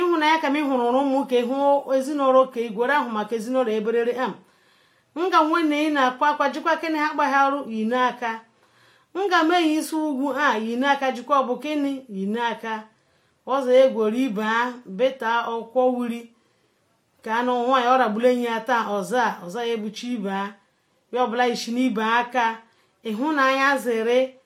ihunayin kem ihuron ezi nu oro ke guru ezi nayin hun nu oro yin berem am ngun wene na quon jik-wahia yinnaka nga eyin nuso yin naker ozi yin guru iban sotal lele okwakwa wiri ka ko wai orabolaji orzi yin buchi iban yobola yeshi nu iben aker ihunayin ziri